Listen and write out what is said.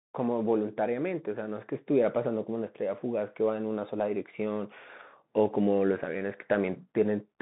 como voluntariamente. O sea, no es que estuviera pasando como una estrella fugaz que va en una sola dirección, o como los aviones que también tienen